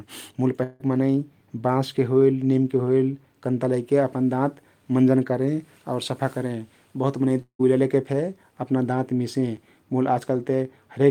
। मुल मनै बाँसके होइल, निमके होइल कन्ता लैके अपन दाँत मन्जन करें आउर सफा करें । बहुत मनै कुइला लैके फे अपना दाँत मिसें । मुल आजकालते हरेक